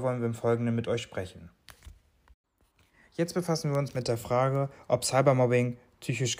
wollen wir im Folgenden mit euch sprechen. Jetzt befassen wir uns mit der Frage, ob Cybermobbing psychisch